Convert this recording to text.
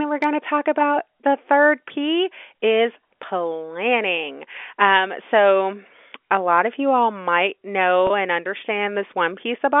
that we're going to talk about, the third P, is planning. Um, so a lot of you all might know and understand this one piece about